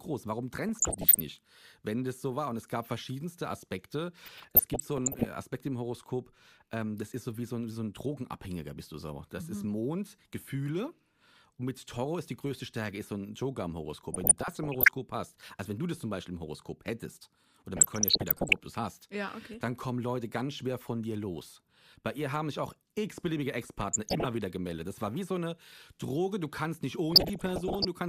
groß? Warum trennst du dich nicht, wenn das so war? Und es gab verschiedenste Aspekte. Es gibt so einen äh, Aspekt im Horoskop, ähm, das ist so wie so ein, wie so ein Drogenabhängiger bist du so. Das mhm. ist Mond, Gefühle. Und mit Toro ist die größte Stärke, ist so ein Joker im Horoskop. Wenn du das im Horoskop hast, also wenn du das zum Beispiel im Horoskop hättest, oder wir können ja später gucken, ob du es hast, ja, okay. dann kommen Leute ganz schwer von dir los. Bei ihr haben sich auch x-beliebige Ex-Partner immer wieder gemeldet. Das war wie so eine Droge, du kannst nicht ohne die Person, du kannst